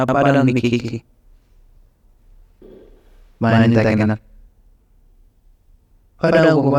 fadan biki ki, manani takina fadan gumba